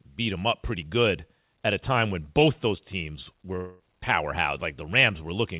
beat them up pretty good at a time when both those teams were powerhouse. Like the Rams were looking